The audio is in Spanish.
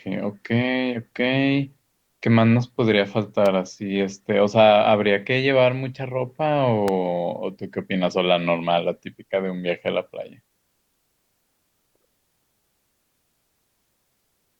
Ok, ok. ¿Qué más nos podría faltar así? Este, o sea, ¿habría que llevar mucha ropa o, o tú qué opinas? O la normal, la típica de un viaje a la playa.